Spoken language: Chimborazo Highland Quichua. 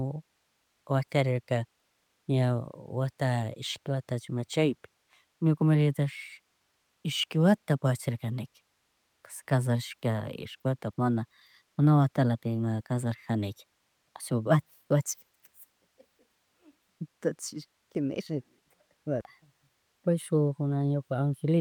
wakarirka ña wata, ishku watachu ima chaypi. Ñuka Marìatapish, ishki watapi wacharkanika, kallarashka ishki watapi mana watalapi, ima kallarajarkanika, shuk. Kayshukkunaka ñuka Angelita,